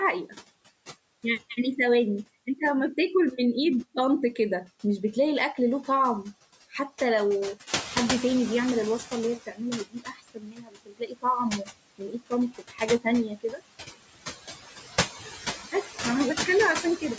حقيقة يعني ثواني انت لما بتاكل من ايد طنط كده مش بتلاقي الاكل له طعم حتى لو حد تاني بيعمل الوصفة اللي هي بتعملها دي احسن منها بس بتلاقي طعمه من ايد طنط بحاجة تانية كده بس انا بتكلم عشان كده